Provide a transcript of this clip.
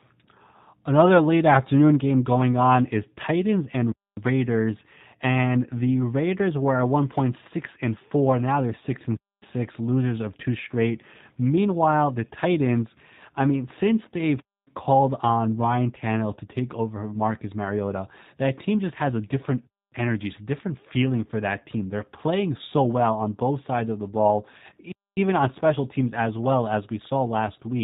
Another late afternoon game going on is Titans and Raiders, and the Raiders were one point six and four. Now they're six and six, losers of two straight. Meanwhile, the Titans, I mean, since they've called on Ryan Tannehill to take over Marcus Mariota, that team just has a different energy, it's a different feeling for that team. They're playing so well on both sides of the ball, even on special teams as well as we saw last week.